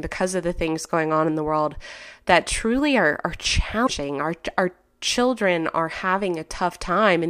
because of the things going on in the world that truly are, are challenging, Our our children are having a tough time in